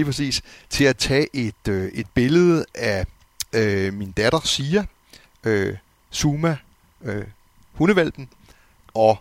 præcis. Til at tage et, øh, et billede af øh, min datter Sia, øh, Zuma, øh, hundevalpen, og